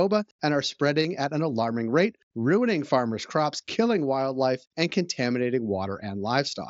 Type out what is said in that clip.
and are spreading at an alarming rate, ruining farmers' crops, killing wildlife, and contaminating water and livestock.